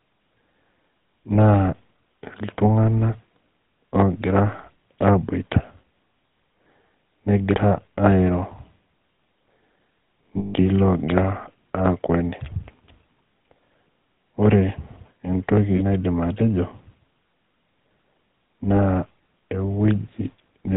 na ltunganak ogira aboita negira airo netii logira akweni ore entoki naidim atejo na eweuji